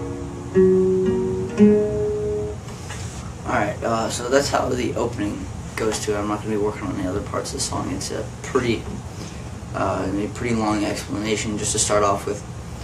so that's how the opening goes to. I'm not going to be working on any other parts of the song. It's a pretty, uh, a pretty long explanation just to start off with.